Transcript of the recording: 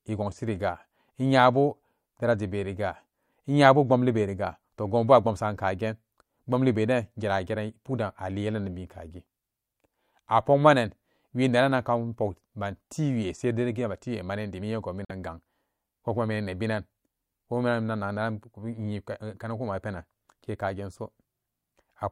ingonshinga innyabu daraja beriga innyabu bomliberiga to gonbubo a bomsan kagen bomlibedan ge ageran puden ali nyelanan bi kagi apokmanan wii nerannanka inpokman tiiwee saidai igen matiiwee manin dim innyego minan gang poganme nebinan wemiyan minan nagan neran nyikani po ma'ama ri penan kee kagenso